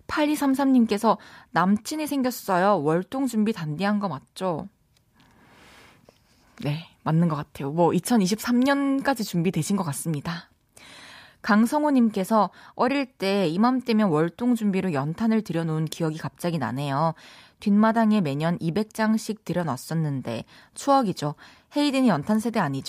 8233님께서 남친이 생겼어요. 월동 준비 단디한 거 맞죠? 네, 맞는 것 같아요. 뭐, 2023년까지 준비되신 것 같습니다. 강성호님께서 어릴 때 이맘때면 월동 준비로 연탄을 들여놓은 기억이 갑자기 나네요. 뒷마당에 매년 200장씩 들여놨었는데, 추억이죠. 헤이든이 연탄 세대